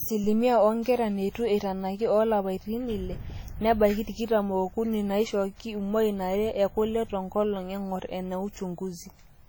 asilimia oonkera neitu eitanaki oolapaitin ile nebaiki tikitam ookuni naaishooki imwain are ekule tenkolong eng'or ena uchungusi